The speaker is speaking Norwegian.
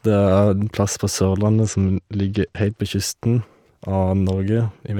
Det er en plass på Sørlandet som ligger heilt på kysten av Norge, i